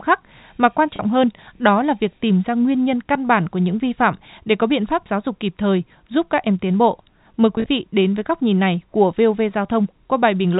khắc, mà quan trọng hơn đó là việc tìm ra nguyên nhân căn bản của những vi phạm để có biện pháp giáo dục kịp thời giúp các em tiến bộ. Mời quý vị đến với góc nhìn này của VOV Giao thông qua bài bình